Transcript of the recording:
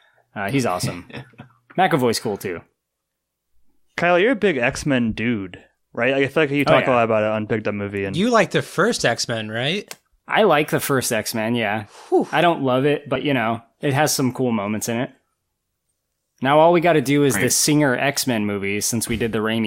Uh, he's awesome. McAvoy's cool too. Kyle, you're a big X Men dude, right? Like, I feel like you oh, talk oh, yeah. a lot about it on Big Dumb Movie. And you like the first X Men, right? I like the first X Men. Yeah, Whew. I don't love it, but you know, it has some cool moments in it. Now all we got to do is right. the Singer X Men movies, since we did the Raimi